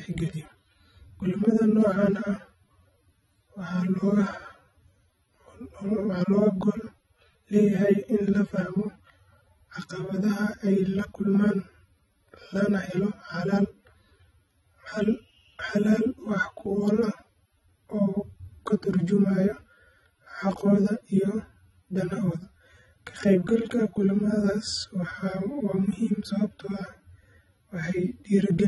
tixgeliyo. Kulamada noocan ah waxaa looga gol leeyahay in la fahmo caqabadaha ay la kulmaan lana helo xalal wax ku ool ah oo ka turjumaya xaqooda iyo danahooda. Ka qaybgalka kulamadaas waa muhiim sababtoo ah waxay